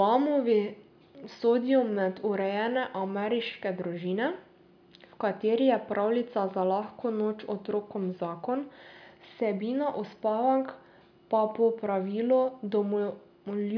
Obamovi sodijo med urejene ameriške družine, v katerih je pravljica za lahko noč otrokom zakon, vsebina uspavank pa po pravilu domoljubna.